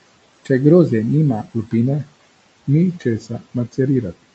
Če grozdje nima lupine, ni česa macerirati.